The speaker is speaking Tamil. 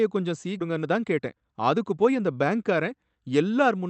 கொஞ்சம் சீக்கரமா கொடுங்கனு தான் கேட்டேன் அதுக்கு போய் அந்த பேங்க்காரன் எல்லார்